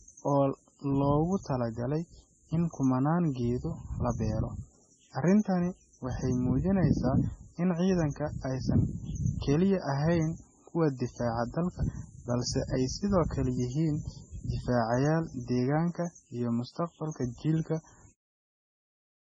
oo loogu talagalay in kumannaan geedood la beero. Arrintani waxay muujinaysaa in ciidanka aysan kaliya ahayn kuwa difaaca dalka, balse ay sidoo kale yihiin difaacayaal deegaanka iyo mustaqbalka jiilka soo koraya.